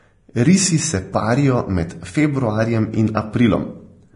Risi se parijo med februarjem in aprilom.